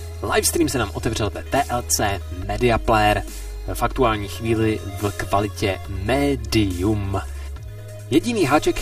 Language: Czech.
Livestream se nám otevřel ve TLC Media Player v aktuální chvíli v kvalitě medium. Jediný háček,